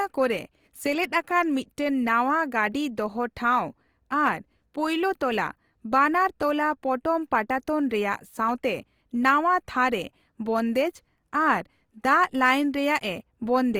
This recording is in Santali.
ᱠᱚᱨᱮ ᱥᱮᱞᱮᱫ ᱟᱠᱟᱱ ᱢᱤᱫᱴᱟᱝ ᱱᱟᱣᱟ ᱜᱟᱺᱰᱤ ᱫᱚᱦᱚ ᱴᱷᱟᱣ ᱟᱨ ᱯᱳᱭᱞᱳ ᱛᱚᱞᱟ, ᱵᱟᱱᱟᱨ ᱛᱚᱞᱟ ᱯᱚᱴᱚᱢ ᱯᱟᱴᱟᱛᱚᱱ ᱨᱮᱭᱟᱜ ᱥᱟᱣᱛᱮ ᱱᱟᱣᱟ ᱛᱷᱟᱨ ᱮ ᱵᱚᱱᱫᱮᱡ ᱟᱨ ᱫᱟᱜ ᱞᱟᱹᱭᱤᱱ ᱨᱮᱭᱟᱜ ᱮ ᱵᱚᱱᱫᱮᱡᱟ